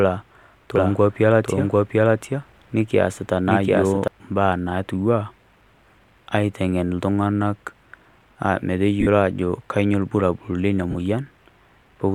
too nkwapi elatia. Nikiaas naa eyook mbaa naitua aiteng'en iltung'anak meteiyeloo ajo kainyioo lpurapuri lenia moyian pee